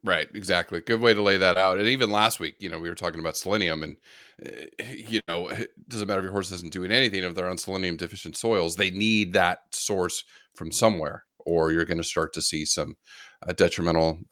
right, exactly. Good way to lay that out. And even last week, you know, we were talking about selenium, and, eh, you know, it doesn't matter if your horse isn't doing anything, if they're on selenium deficient soils, they need that source from somewhere, or you're going to start to see some uh, detrimental